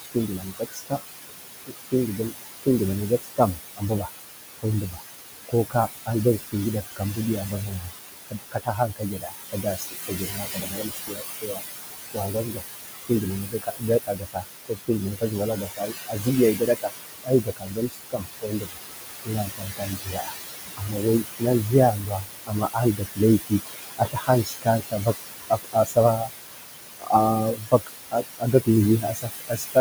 gaka a' mon skam faw nduva ninga tanfanta, diya a' man kina nziya ndo a' man a' gak meli a sliha a shika a' vak a'